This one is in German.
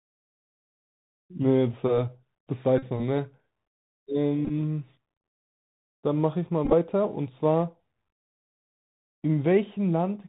Nee, das, äh, das weiß man, ne? Ähm, dann mache ich mal weiter. Und zwar, in welchem Land